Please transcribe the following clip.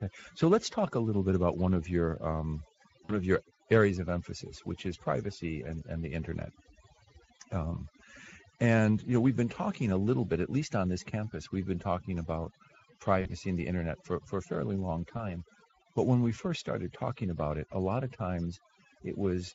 so let's talk a little bit about one of your um, of your areas of emphasis, which is privacy and, and the internet. Um, and you know, we've been talking a little bit, at least on this campus, we've been talking about privacy and the internet for, for a fairly long time. But when we first started talking about it, a lot of times it was